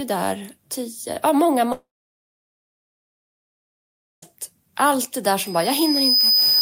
där tio, ja många, många helt allt det där som bara, jag hinner inte och jag har